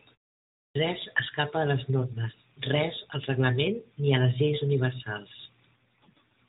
Res escapa a les normes, res al reglament ni a les lleis universals.